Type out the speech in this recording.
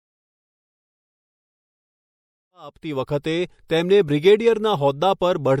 લશ્કરી ઑપરેશન્સ નિયામક કચેરી ખાતે સેવા આપતી વખતે તેમને બ્રિગેડિયરના હોદ્દા પર